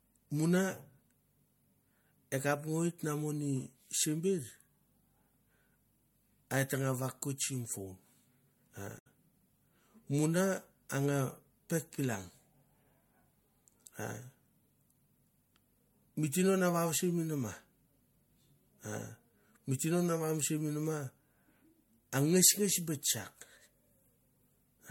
muna e kap nga oit na mon i sember a tanga vakoit sim phone, a muna a ngo pek pilang a mi tino na na vause mi nama mi tino vause mi nama ango ngesnges betbak.